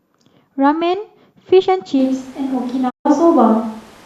Ramen Fish and Chips and Okinawa Soba